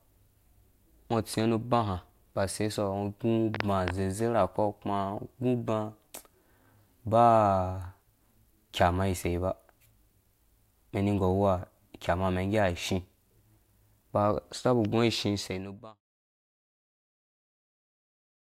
ngɔ tsingɔ nu ubaha sesɔ ngɔ nggu ba ha zezenakɔ kuma gu bã neyama isei ba mɛn ni gɔr wuha kyama mɛn ngge ashii tabo gogaɔ ishĩ sei nu bã hã ubin ku tsu